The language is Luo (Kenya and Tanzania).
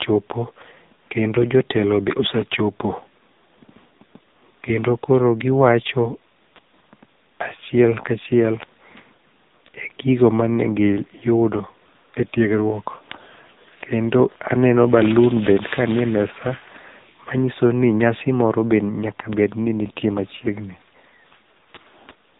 osachopo kendo jotelo be osachopo, kendo koro giwacho achiel kachiel e gigo manegiyudo e tiegruok kendo aneno balun be kanie mesa manyiso ni nyasi moro be nyaka bed ni nitie machiegni.